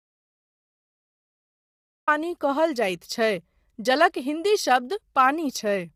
एहिलेल, पानी कहल जाइत छै, जलक हिन्दी शब्द पानी छै।